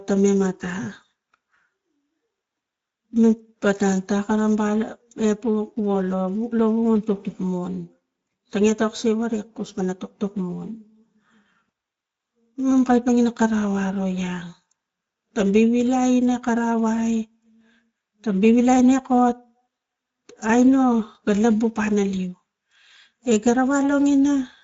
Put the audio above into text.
ta mem ata, nuk pata ta karamba epuk volo buk lovung tutukun tange toksiva ri kus pana tuktukun mam kalapang ina karau aro iat, kam bivilai ina karau ai tam bivilai arekot aino pa labuk pana leu e karaval longina